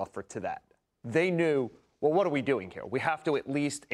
to that, they knew well, what are we doing here? We have to at least